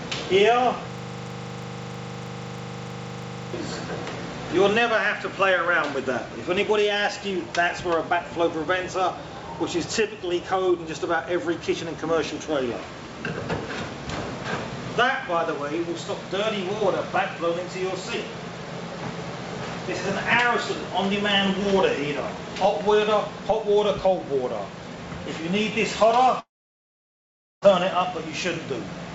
Here is. You'll never have to play around with that. If anybody asks you, that's where a backflow preventer, which is typically code in just about every kitchen and commercial trailer. That, by the way, will stop dirty water backflowing into your sink. This is an Ariston on-demand water heater. Hot water, hot water, cold water. If you need this hotter, turn it up, but you shouldn't do.